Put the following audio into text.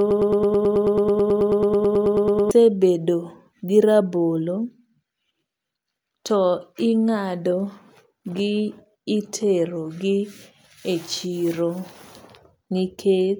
gisebedo gi rabolo to ing'ado gi itero gi e chiro nikech